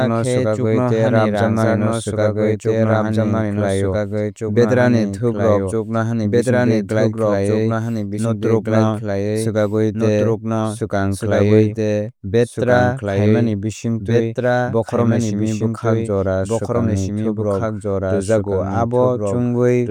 khe chuknohani rangchakno swkakwi tei rabjakmani no swkakwi chuknohani khlaio. Betra ni thokrok chuknohani bisingtwi glide khlaiwi knotrokno swkakwi tei no swkang swkang khlaiwi. Betrai khaimani bisingtwi bokhorokni simi bwkhak jora swkangni thokrok